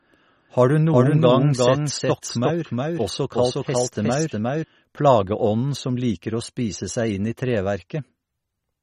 Har du noen gang sett stokkmaur, også kalt hestemaur, plageånden som liker å spise seg inn i treverket?